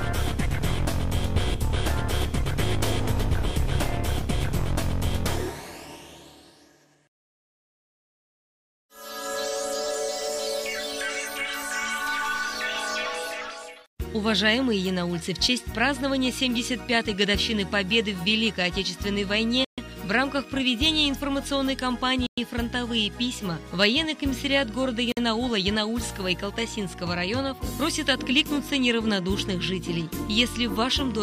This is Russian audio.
Уважаемые янаульцы, в честь празднования 75-й годовщины Победы в Великой Отечественной войне в рамках проведения информационной кампании «Фронтовые письма» военный комиссариат города Янаула, Янаульского и Колтасинского районов просит откликнуться неравнодушных жителей. Если в вашем